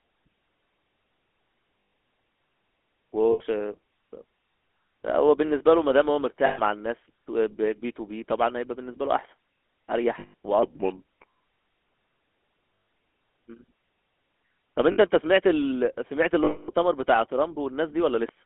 وهو شا... هو بالنسبة له ما دام هو مرتاح مع الناس بي تو بي طبعا هيبقى بالنسبة له أحسن أريح وأضمن مم. طب أنت أنت سمعت ال... سمعت اللي المؤتمر بتاع ترامب والناس دي ولا لسه؟